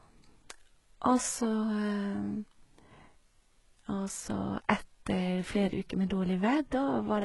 og så Og så etter flere uker med dårlig vær, da var det